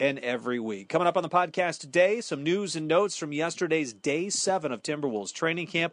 and every week. Coming up on the podcast today, some news and notes from yesterday's day seven of Timberwolves training camp,